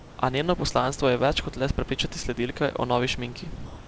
A njeno poslanstvo je več kot le prepričati sledilke o novi šminki.